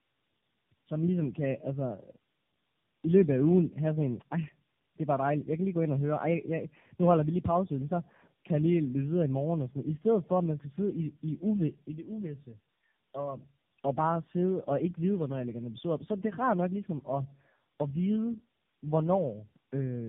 som ligesom kan, altså, i løbet af ugen have sådan en, ah, det er bare dejligt. Jeg kan lige gå ind og høre, ej, jeg, nu holder vi lige pause, men så kan jeg lige lytte videre i morgen og sådan I stedet for, at man skal sidde i, i, uvi, i det uvisse, og, og bare sidde og ikke vide, hvornår jeg lægger en episode op. Så det er rart nok ligesom at, at vide, hvornår øh,